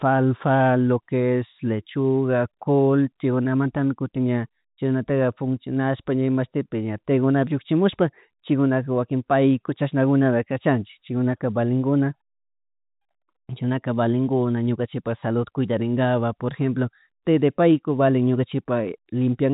Alfafa lo es lechuga col, chaykunamantami kutin ña chaykunataka funcionashppa imashitipi ña taigonata llukchimushpa chinunaka wakin pay chu chashnakunataka cachnachik chaykunakunaka valenkiuna, valencuna ñukanchipak salud cuidarinakapak por ejemplo té de payku valin ñukanchik limpiakakpak